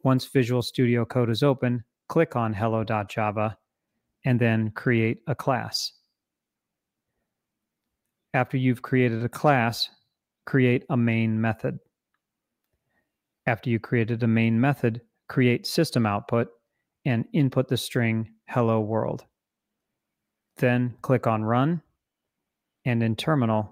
Once Visual Studio Code is open, click on hello.java and then create a class. After you've created a class, create a main method. After you created a main method, create system output and input the string hello world. Then click on run and in terminal,